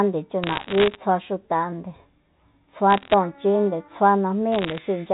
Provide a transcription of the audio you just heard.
chunab'í tsjua xutande tsjua tonchinde tsjua najmí xi ichya